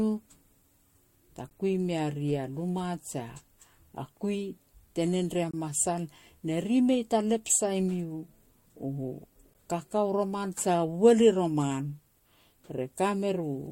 u, ta kui mea ri a luma jia a kui te nen ria masal, ne ri mei ta lep sai miu u kakao roman jia uel i roman. Re ka meru